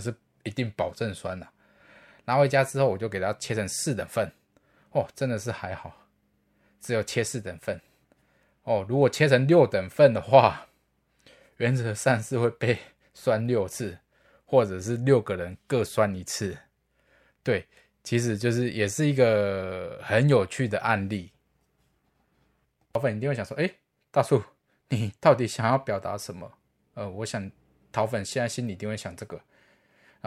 是一定保证酸了。拿回家之后，我就给它切成四等份。哦，真的是还好，只有切四等份。哦，如果切成六等份的话，原则上是会被 酸六次，或者是六个人各酸一次。对，其实就是也是一个很有趣的案例。老粉一定会想说：“哎，大叔，你到底想要表达什么？”呃，我想桃粉现在心里一定会想这个。然